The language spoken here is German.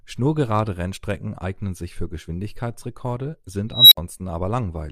Schnurgerade Rennstrecken eignen sich für Geschwindigkeitsrekorde, sind ansonsten aber langweilig.